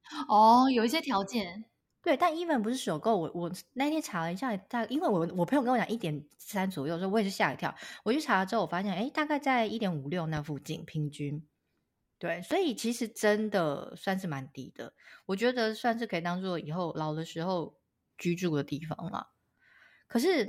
哦，有一些条件对，但 even 不是首购。我我那天查了一下，大因为我我朋友跟我讲一点三左右，说我也是吓一跳。我去查了之后，我发现哎，大概在一点五六那附近平均。对，所以其实真的算是蛮低的，我觉得算是可以当做以后老的时候居住的地方了。可是